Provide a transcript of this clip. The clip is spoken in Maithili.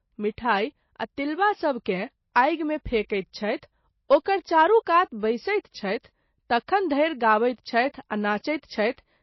मिठाई आ तिलबा सभकेँ आगिमे फेकैत छथि, ओकर चारूकात बैसैत छथि, तखन धरि गाबैत छथि आ नाचैत छथि